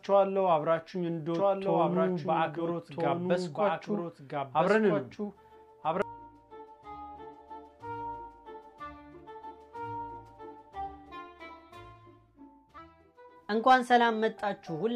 አብራችሁኝ እንድትሆኑ በአክብሮት ጋበዝኳችሁ። አብረን እንሁን። እንኳን ሰላም መጣችሁ።